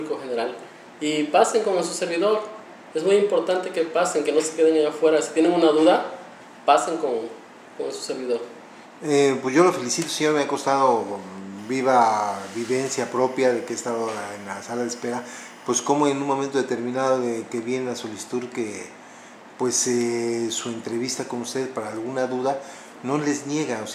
en general. Y pasen con su servidor. Es muy importante que pasen, que no se queden allá afuera. Si tienen una duda, pasen con, con su servidor. Eh, pues yo lo felicito, señor. me ha costado viva vivencia propia de que he estado en la sala de espera, pues como en un momento determinado de que viene la solicitud que pues eh, su entrevista con usted para alguna duda no les niega, o sea,